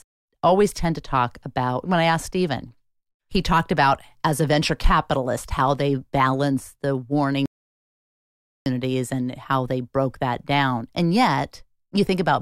always tend to talk about, when I asked Stephen, he talked about as a venture capitalist how they balance the warning opportunities and how they broke that down. And yet, you think about